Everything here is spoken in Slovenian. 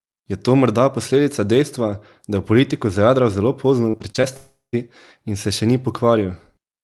Je to morda posledica dejstva, da je v politiko zajadral zelo pozno, pred šestimi leti, in se še ni pokvaril?